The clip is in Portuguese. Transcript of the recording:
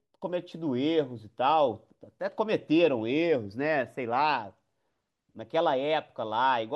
cometido erros e tal, até cometeram erros, né? Sei lá, naquela época lá, igual